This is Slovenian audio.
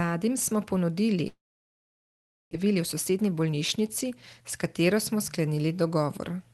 Mladim smo ponudili zdravili v sosednji bolnišnici, s katero smo sklenili dogovor.